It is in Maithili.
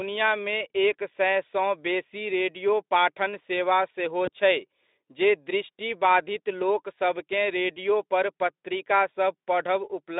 दुनियामे एक सएसँ बेसी रेडियो पाठन सेवा सेहो छै जे दृष्टिबाधित लोक सबकेँ रेडियो पर पत्रिकासभ पढ़ब